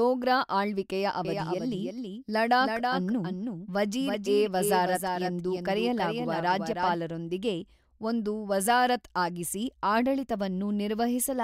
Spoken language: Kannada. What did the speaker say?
ಡೋಗ್ರಾ ಆಳ್ವಿಕೆಯ ಅವಧಿಯಲ್ಲಿ ಲಡಾಖ್ಅನ್ನು ವಜೀರ್-ಎ-ವಜಾ಼ರತ್ ಎಂದು ಕರೆಯಲಾಗುವ ರಾಜ್ಯಪಾಲರೊಂದಿಗೆ ಒಂದು ವಜಾ಼ರತ್ಆಗಿಸಿ ಆಡಳಿತವನ್ನು ನಿರ್ವಹಿಸಲಾಯಿತು.